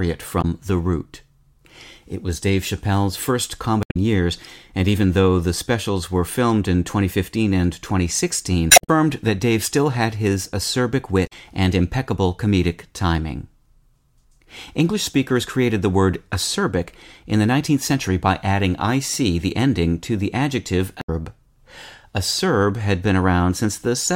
from The Root. It was Dave Chappelle's first comedy years, and even though the specials were filmed in 2015 and 2016, confirmed that Dave still had his acerbic wit and impeccable comedic timing. English speakers created the word acerbic in the 19th century by adding IC, the ending, to the adjective acerb. Acerb had been around since the